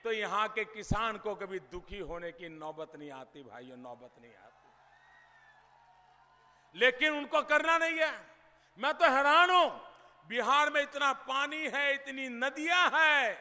तो यहाँ के किसान को कभी दुखी होने की नौबत नहीं आती भाइयों नौबत नहीं आती लेकिन उनको करना नहीं है मैं तो हैरान हूं बिहार में इतना पानी है इतनी नदियां हैं